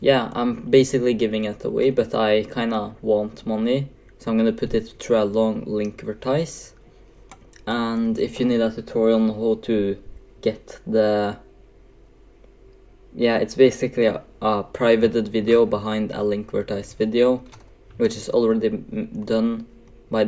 yeah, I'm basically giving it away, but I kind of want money. So I'm going to put it through a long link And if you need a tutorial on how to get the... Yeah, it's basically a, a privated video behind a link video, which is already done by